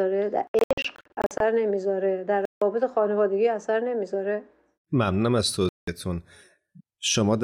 در عشق اثر نمیذاره در روابط خانوادگی اثر نمیذاره ممنونم از توضیحتون شما